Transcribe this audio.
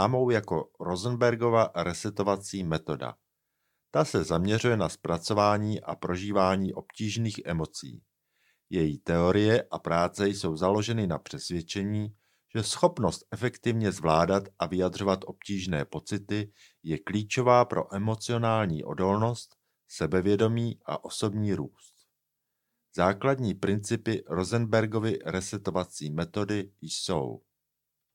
známou jako Rosenbergova resetovací metoda. Ta se zaměřuje na zpracování a prožívání obtížných emocí. Její teorie a práce jsou založeny na přesvědčení, že schopnost efektivně zvládat a vyjadřovat obtížné pocity je klíčová pro emocionální odolnost, sebevědomí a osobní růst. Základní principy Rosenbergovy resetovací metody jsou